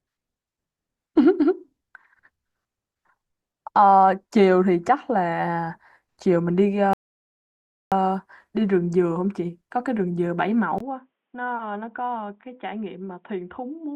Ờ, chiều thì chắc là chiều mình đi ờ, đi rừng dừa không chị? Có cái rừng dừa bảy mẫu á. Nó nó có cái trải nghiệm mà thuyền thúng múa